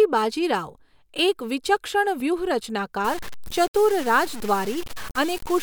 બાજીરાવ એક વિચક્ષણ વ્યૂહરચનાકાર, ચતુર રાજદ્વારી અને